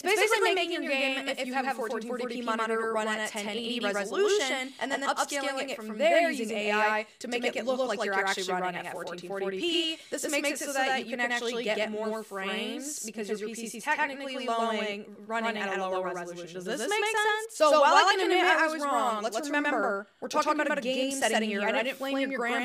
It's basically making your game, if you have a 1440p monitor, run at 1080 resolution and then upscaling it from there using AI to make it look like you're actually running at 1440p. This makes it so that you can actually get more frames because your PC's technically lowing, running at a lower resolution. Does this make sense? So while I can admit I was wrong, let's remember we're talking about a game setting here. I didn't flame your